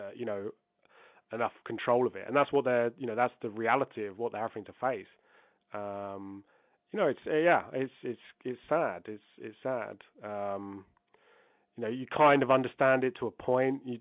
uh, you know, enough control of it, and that's what they're, you know, that's the reality of what they're having to face. Um, you know, it's yeah, it's it's it's sad, it's it's sad. Um, you know, you kind of understand it to a point, you